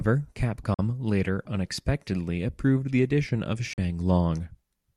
However, Capcom later unexpectedly approved the addition of Sheng Long.